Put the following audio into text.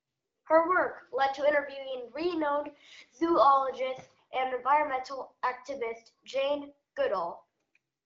Her work led to interviewing renowned zoologist and environmental activist Jane Goodall.